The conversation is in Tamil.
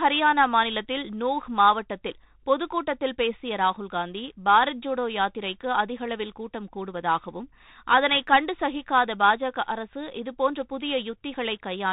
ஹரியானா மாநிலத்தில் நூஹ் மாவட்டத்தில் பொதுக்கூட்டத்தில் பேசிய ராகுல்காந்தி பாரத் ஜோடோ யாத்திரைக்கு அதிகளவில் கூட்டம் கூடுவதாகவும் அதனை கண்டு சகிக்காத பாஜக அரசு இதுபோன்ற புதிய யுத்திகளை கையாண்டு